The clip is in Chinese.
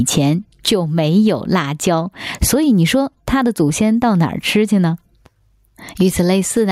前就没有辣椒，所以你说他的祖先到哪儿吃去呢？与此类似